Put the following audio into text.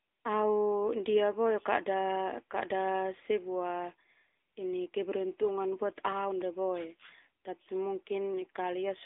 Au ndia boe kada sebuah keberuntungan buat au, tapi